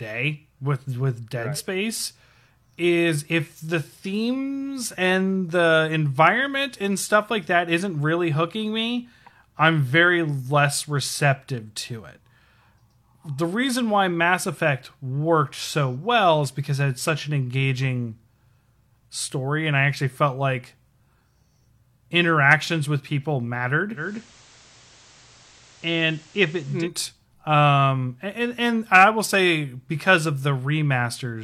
today with with Dead right. Space is if the themes and the environment and stuff like that isn't really hooking me, I'm very less receptive to it. The reason why Mass Effect worked so well is because it had such an engaging story, and I actually felt like interactions with people mattered. And if it didn't, um, and, and I will say because of the remasters,